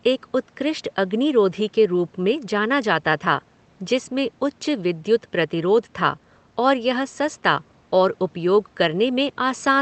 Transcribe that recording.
एक उत्कृष्ट अग्निरोधी के रूप में जाना जाता था जिसमें उच्च विद्युत प्रतिरोध था और यह सस्ता और उपयोग करने में आसान